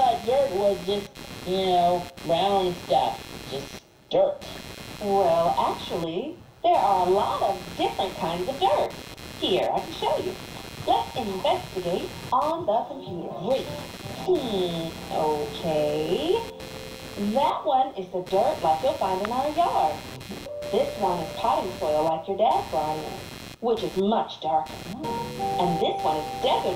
thought dirt was just, you know, round stuff, just dirt. Well, actually, there are a lot of different kinds of dirt. Here, I can show you. Let's investigate on the computer. Great. Hmm, okay. That one is the dirt like you'll find in our yard. This one is potting soil like your dad brought in, which is much darker. And this one is desert